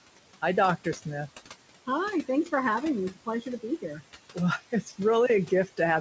Hi, Dr. Smith. Hi, thanks for having me. It's a pleasure to be here. Well, it's really a gift to have